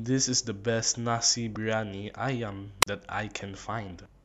This IS The Best Nasi Briyani Ayam that I Can Find